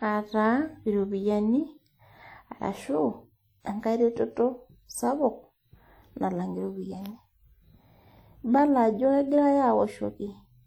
Ataa iropiyiani, arashu enkae reteto sapuk, nalang' iropiyiani. Ibala ajo egirai awoshoki